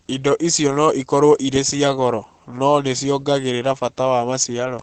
Indo icio no ikorũo irĩ cia goro, no nĩ ciongagĩrĩra bata wa maciaro.